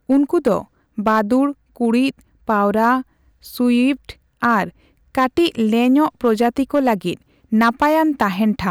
ᱩᱱᱠᱩ ᱫᱚ ᱵᱟᱫᱩᱲ, ᱠᱩᱬᱤᱫ, ᱯᱟᱣᱨᱟ, ᱥᱩᱭᱤᱯᱷᱴ ᱟᱨ ᱠᱟᱴᱤᱪ ᱞᱮᱧᱚᱼᱜ ᱯᱨᱚᱡᱟᱛᱤ ᱠᱚ ᱞᱟᱹᱜᱤᱫ ᱱᱟᱯᱟᱭᱟᱱ ᱛᱟᱸᱦᱮᱱ